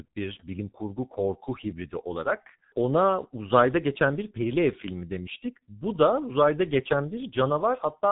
bir bilim kurgu korku hibridi olarak. Ona uzayda geçen bir perili ev filmi demiştik. Bu da uzayda geçen bir canavar hatta